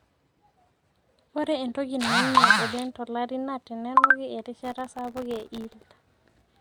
ore entoki naing'ial oleng to lari naa tenenuki erishata sapuk e yield